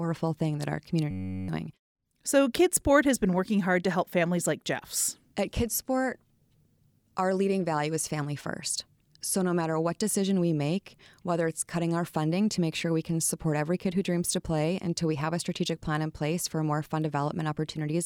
powerful thing that our community doing. So, KidSport has been working hard to help families like Jeff's. At KidSport, our leading value is family first. So, no matter what decision we make, whether it's cutting our funding to make sure we can support every kid who dreams to play until we have a strategic plan in place for more fund development opportunities